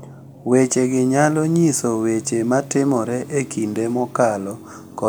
Weche gi nyalo nyiso Weche matimore e kinde mokalo kod